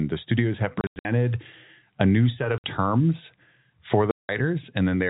the studios have presented a new set of terms for the writers, and then